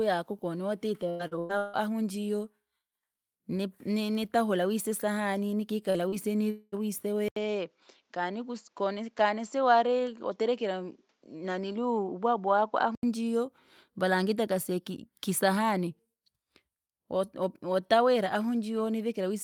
yaku koniwatete wari waku ahu njio, ni- ni- nitawula wise sahani! Nikikala wise niriya wise wee, kanikusi konisi kanisiwari waterekire m- naniluu ubwabwa waku ahuu njiyo, valangi dakaseki kisahani. Wa- wa- watahwira ahu njiyo nivikira